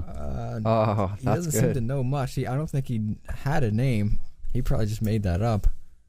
Uh, oh, he doesn't good. seem to know much. He, I don't think he had a name. He probably just made that up.